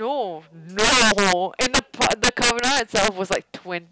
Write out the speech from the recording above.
no no and the pot carbonara itself was like twenty